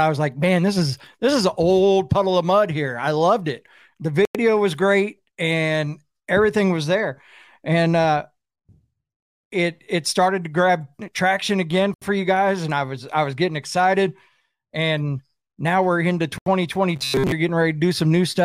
I was like, man, this is this is an old puddle of Mudd here. I loved it. The video was great, and everything was there, and uh, it it started to grab traction again for you guys, and I was I was getting excited, and now we're into 2022, and you're getting ready to do some new